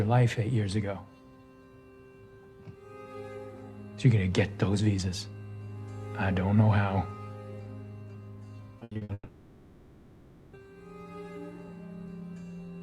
life eight years ago. So you're going to get those visas. I don't know how, but you're going